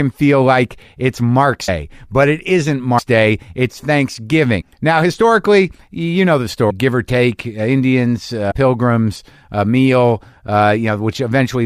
him feel like it's Marc's day. But it isn't Marc's day, it's Thanksgiving. Now, historically, you know the story, give or take, uh, Indians, uh, Pilgrims, uh, Meal, uh, you know, which eventually